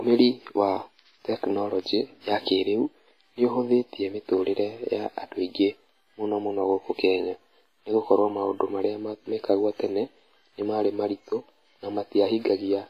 ũtũmĩri wa tekinoronjĩ ya kĩrĩu nĩũhũthĩtie mĩtũrĩre ya andũ aingĩ mũno mũno gũkũ kenya, nĩgũkorwo maũndũ marĩa mekagwo tene nĩmarĩ maritũ, na matiahingagia